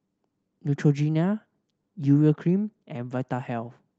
Neutrogena Urea Cream and Vitahealth